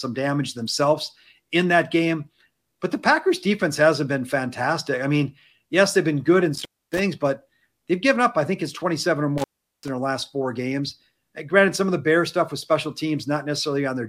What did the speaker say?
some damage themselves in that game. But the Packers defense hasn't been fantastic. I mean, yes, they've been good in things, but they've given up, I think it's 27 or more in their last four games. And granted, some of the Bear stuff with special teams, not necessarily on their